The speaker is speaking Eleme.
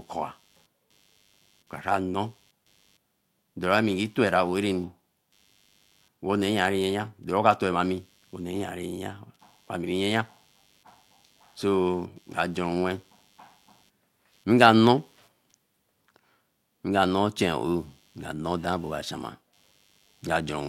Dora mi ki towe aowe areni nyan yan, do ra ka towe ami one ra yan yan, ami rin yan yan so nka jorenwen nga noor, nga noor ochen oo, nga noor dan rai ka chama